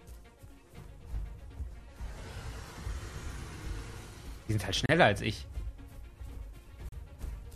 Die sind halt schneller als ich.